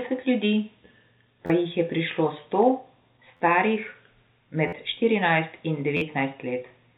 trideset ljudi, pa jih je prišlo sto, starih med štirinajst in devetnajst let.